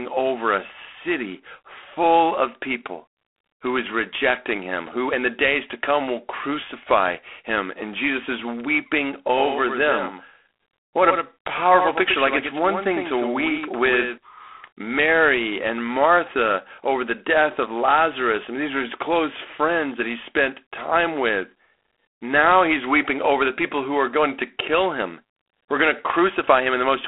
over a city full of people who is rejecting him, who in the days to come will crucify him. And Jesus is weeping over them. What a powerful picture. Like it's one thing to weep with Mary and Martha over the death of Lazarus. I mean, these are his close friends that he spent time with. Now he's weeping over the people who are going to kill him. We're going to crucify him in the most